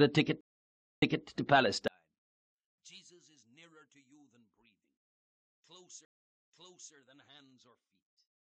a ticket to Palestine? Jesus is nearer to you than breathing, closer than hands or feet.